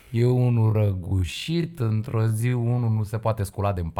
e unul răgușit, într-o zi unul nu se poate scula de